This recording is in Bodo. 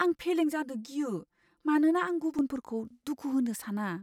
आं फेलें जानो गियो, मानोना आं गुबुनफोरखौ दुखु होनो साना।